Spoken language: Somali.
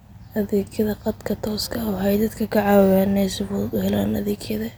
Adeegyada khadka tooska ah waxay dadka ka caawiyaan inay si fudud u helaan adeegyada.